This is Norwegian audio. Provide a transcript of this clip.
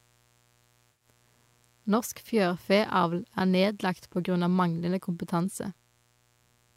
Norsk Fjørfeavl er nedlagt på grunn av manglende kompetanse.